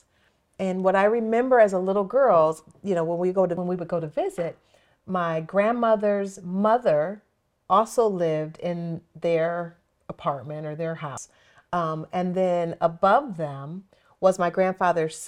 And what I remember as a little girl, you know, when we go to when we would go to visit, my grandmother's mother also lived in their apartment or their house. Um, and then above them was my grandfather's